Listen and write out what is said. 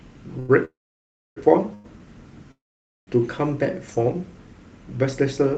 Raekwon to come back from Bethesda